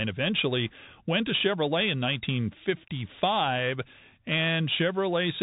eventually went to Chevrolet in 1955. And Chevrolet